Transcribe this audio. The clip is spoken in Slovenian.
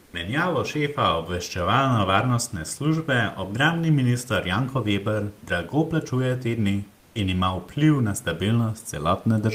Menjavo šefa obveščevalno varnostne službe obrambni minister Janko Veber drago plačuje te dni in ima vpliv na stabilnost celotne